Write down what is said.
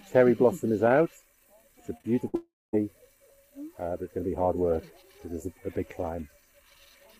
cherry blossom is out. It's a beautiful day uh, going to be hard work. This is a, a big climb.